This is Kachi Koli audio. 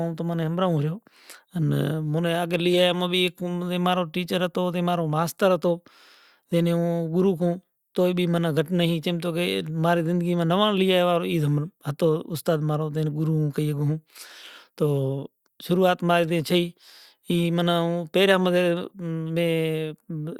موں تنے امبھراؤں چھوں۔ تو مونے آگڑ لئے ایوا بھی مارو ٹیچر تھو تے مارا ماسٹر ھتو۔ جے نے میں گُروں کوں توئے بھی منے گھٹ نہیں۔ مارا زندگی ما نوا لیروا ایں ھتوں استاد مارو تے گُرو کہئیے کہوں۔ شروعات مارے تے تھئی ای من ھوں پیرا وگر